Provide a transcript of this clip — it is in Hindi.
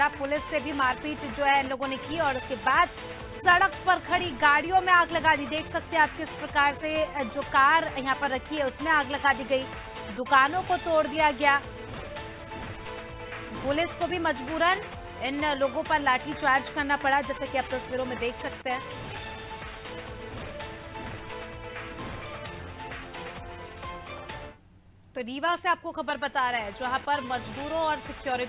पुलिस से भी मारपीट जो है इन लोगों ने की और उसके बाद सड़क पर खड़ी गाड़ियों में आग लगा दी देख सकते हैं आप किस प्रकार से जो कार यहाँ पर रखी है उसमें आग लगा दी गई दुकानों को तोड़ दिया गया पुलिस को भी मजबूरन इन लोगों पर लाठी चार्ज करना पड़ा जैसे कि आप तस्वीरों में देख सकते हैं तो रीवा से आपको खबर बता रहे हैं जहां पर मजदूरों और सिक्योरिटी